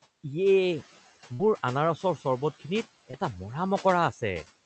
ইয়ে! মোৰ আনাৰসৰ চৰবতখিনিত এটা মৰা মকৰা আছে।